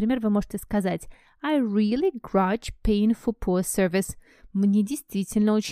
Например, вы можете сказать I really grudge paying for poor service. Мне действительно очень